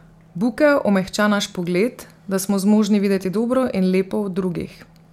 Bukev omehča naš pogled, da smo zmožni videti dobro in lepo v drugih.